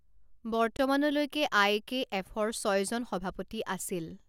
বৰ্তমানলৈকে আই কে এফৰ ছয়জন সভাপতি আছিল।